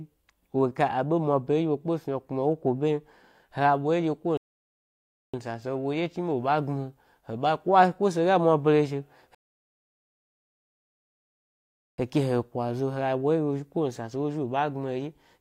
eɗye-woga a ɓe mwa bare eɗye wo kpe snu yna, kuma wo ko’ ɓe yen hega ɓwa ye ɗye ko wani sasate, woɗye chnibe wo ɓa gbini he ko a, ko sega mwa bare zhi’o he kehe yi kwazo hega ɓwa yeɗye ko woni sa sale wo zhi wo ɓa gbmi he gni